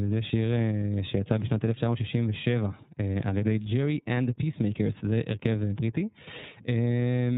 וזה שיר שיצא בשנת 1967 על ידי ג'רי אנד פיסמקרס, זה הרכב בריטי.